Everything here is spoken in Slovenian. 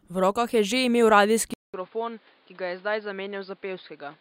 V rokah je že imel radijski mikrofon, ki ga je zdaj zamenjal za pevskega.